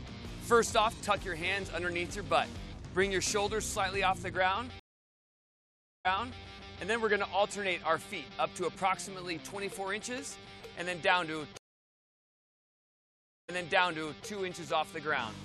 First off, tuck your hands underneath your butt. Bring your shoulders slightly off the ground and then we're gonna alternate our feet up to approximately 24 inches and then down to two inches off the ground.